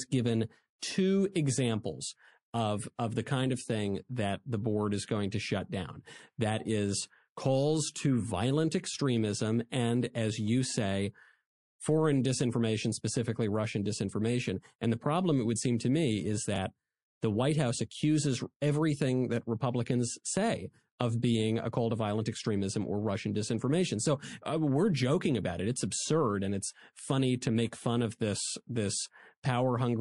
given two examples of, of the kind of thing that the board is going to shut down. That is calls to violent extremism and, as you say, foreign disinformation, specifically Russian disinformation. And the problem, it would seem to me, is that the White House accuses everything that Republicans say of being a call to violent extremism or Russian disinformation. So uh, we're joking about it. It's absurd and it's funny to make fun of this this power hungry